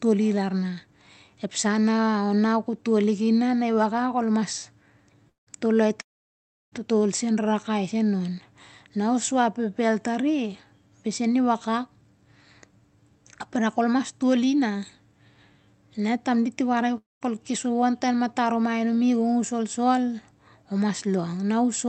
toli ralna epsa na na kutoliki na ki wakak ol mas toloi totol sen varakai tarsen on na ol sua pepel tari besen iwakak ap irak ol mas toli na na etam dit iwarai u kes wom tan matarumai numi gong u solsol ol mas long na usol